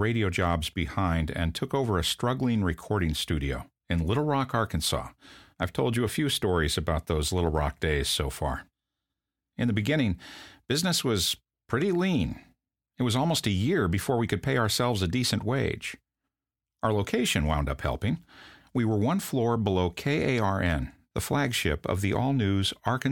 radio jobs behind and took over a struggling recording studio in Little Rock, Arkansas. I've told you a few stories about those Little Rock days so far. In the beginning, business was pretty lean. It was almost a year before we could pay ourselves a decent wage. Our location wound up helping. We were one floor below KARN, the flagship of the all news Arkansas